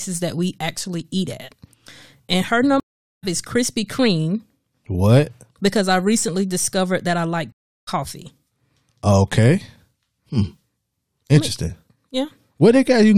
that we actually eat at. And her number is Krispy Kreme. What? Because I recently discovered that I like coffee. Okay. Hmm. Interesting. yeah. What they got you can